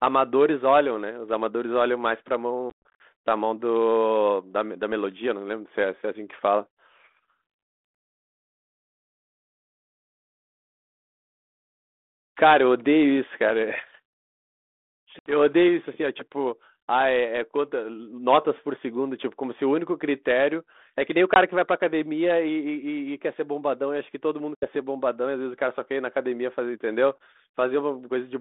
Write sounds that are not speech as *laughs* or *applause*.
amadores olham, né? Os amadores olham mais pra mão, pra mão do, da, da melodia, não lembro se é se é assim que fala. Cara, eu odeio isso, cara. *laughs* Eu odeio isso, assim, ó, tipo, ah, é, é conta- notas por segundo, tipo, como se o único critério. É que nem o cara que vai pra academia e, e- e- e quer ser bombadão, eu acho que todo mundo ser bombadão, e às vezes o cara só quer ir na academia fazer, entendeu? Fazer uma coisa de